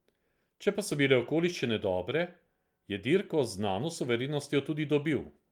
Če pa so bile okoliščine dobre, je dirko z znano suverenostjo tudi dobil.